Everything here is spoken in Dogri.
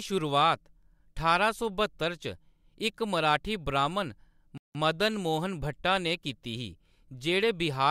शुरुआत ठारां सौ ब्हत्तर च इक मराठी ब्राह्‌‌मन मदन मोहन भट्टा ने कीती ही, जेह्‌‌ड़े